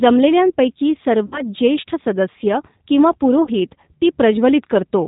जमलेल्यांपैकी सर्वांत ज्येष्ठ सदस्य किंवा पुरोहित ती प्रज्वलित करतो.